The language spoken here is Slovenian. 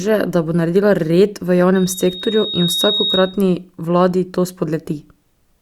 da bo naredila red v javnem sektorju in vsakokratni vladi to spodleti.